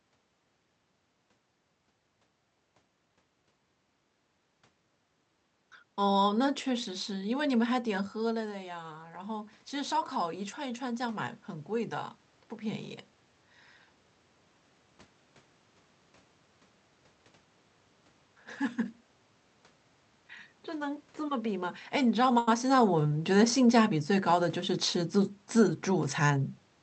哦，那确实是因为你们还点喝了的呀，然后其实烧烤一串一串这样买很贵的，不便宜。这能这么比吗？哎，你知道吗？现在我们觉得性价比最高的就是吃自自助餐，